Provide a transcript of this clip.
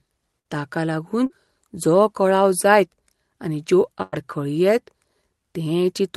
ताका लागून जो कळाव जायत आनी ज्यो आडखळी येत तें चिंतून